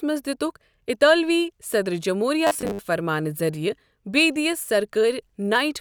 منٛز دیوتکھ اطالوی صدٕرجمہوٗریہ سٕنٛدِ فرمانہٕ ذٔریعہٕ بیدی یس سرکٲرۍ 'نایٹ'